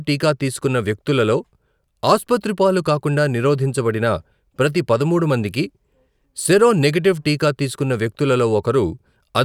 టీకా తీసుకున్న వ్యక్తులలో ఆసుపత్రిపాలు కాకుండా నిరోధించబడిన ప్రతి పదమూడు మందికి, సెరోనెగేటివ్ టీకా తీసుకున్న వ్యకులలో ఒకరు